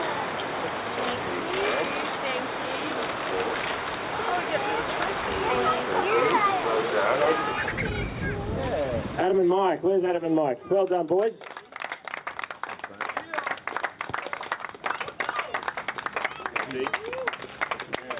Adam and Mike, where's Adam and Mike? Well done, boys. Thank you.